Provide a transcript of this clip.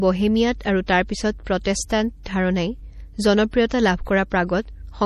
বোহেমিয়াত আৰু তাৰ পিছত প্ৰটেষ্টাণ্ট ধাৰণাই জনপ্ৰিয়তা লাভ কৰা প্ৰাগত